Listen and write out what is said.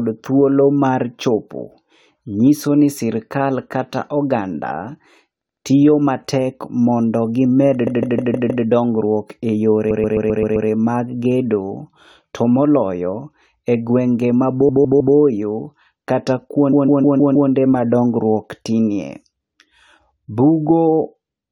thuolo mar chopo. Nyiso ni sirkal kata oganda, tiyo matek mondo gimed dongruok eyore mag gedo, to moloyo, e gwenge maboyo kata kuonde ma dongruok tinie. Bugo